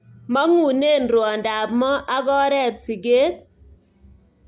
Mang'une rwondo ab mo ak oret siket.